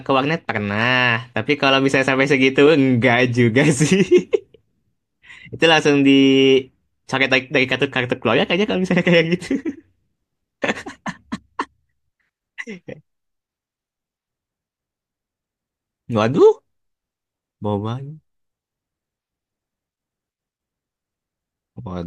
ke warnet pernah, tapi kalau misalnya sampai segitu enggak juga sih. Itu langsung dicoret dari, dari kartu kartu keluarga kayaknya kalau misalnya kayak gitu. Waduh, bawaan. Waduh,